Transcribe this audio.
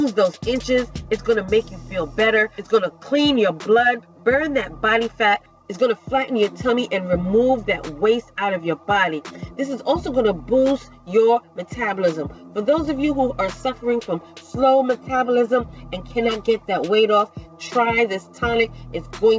those inches. It's gonna make you feel better. It's gonna clean your blood, burn that body fat, it's going to flatten your tummy and remove that waste out of your body. This is also going to boost your metabolism. For those of you who are suffering from slow metabolism and cannot get that weight off, try this tonic. It's going